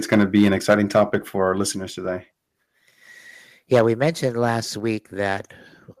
it's going to be an exciting topic for our listeners today. Yeah, we mentioned last week that